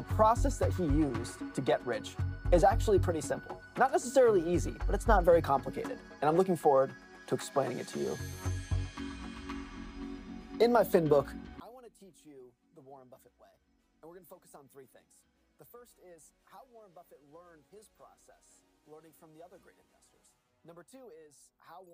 process that he used to get rich is actually pretty simple. Not necessarily easy, but it's not very complicated. And I'm looking forward to explaining it to you. In my Fin book, I want to teach you the Warren Buffett way. And we're going to focus on three things. The first is how Warren Buffett learned his process, learning from the other great investors. Number two is how